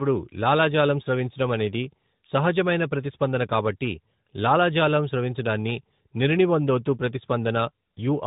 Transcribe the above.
లాలాజాలం స్రవించడం అనేది సహజమైన ప్రతిస్పందన కాబట్టి లాలాజాలం స్రవించడాన్ని నిర్నివందోత ప్రతిస్పందన